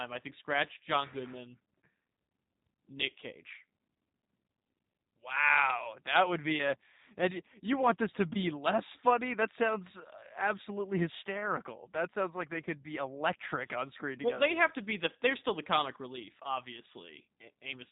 I think scratch John Goodman, Nick Cage. Wow, that would be a. And you want this to be less funny? That sounds absolutely hysterical. That sounds like they could be electric on screen together. Well, they have to be the. They're still the comic relief, obviously, Amos